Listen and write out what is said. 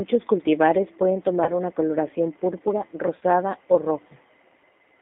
muchos cultivares pueden tomar una coloración púrpura, rosada o roja.